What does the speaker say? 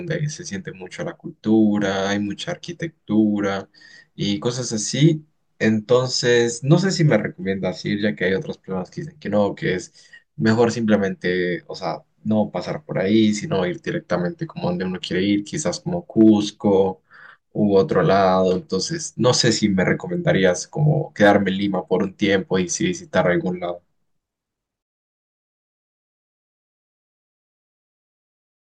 donde se siente mucho la cultura, hay mucha arquitectura y cosas así. Entonces, no sé si me recomiendas ir, ya que hay otras personas que dicen que no, que es mejor simplemente, o sea, no pasar por ahí, sino ir directamente como donde uno quiere ir, quizás como Cusco u otro lado. Entonces, no sé si me recomendarías como quedarme en Lima por un tiempo y si visitar algún lado.